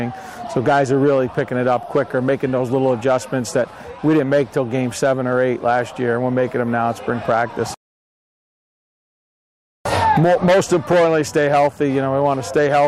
So guys are really picking it up quicker, making those little adjustments that we didn't make till game seven or eight last year, and we're making them now at spring practice. Most importantly, stay healthy. You know, we want to stay